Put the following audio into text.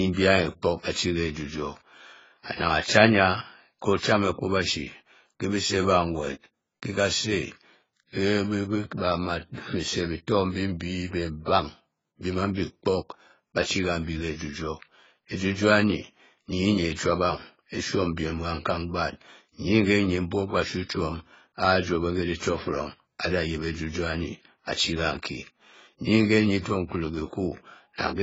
Ba'yip nbyi anyi kpok ba-chi ke e-ju-juo, nang a-cha nyi a'ke ozam ekwabashi, ké byise báa-nwet, ke kase, ke byise byi fó nbyi byi bii bang byiem a'byi gpok ba- chi ke ejujuo. Eju-juo anyi nyi ke nyi e'chwapang e'shwon byiem gbaa't, nyi ke'nyi nbwop kashu chwom ka'a ruobe ke dyicifering a'da' yip ejujuo anyi a-chi ka'nkyi nyike nyi to nkyle kyi ku nang ke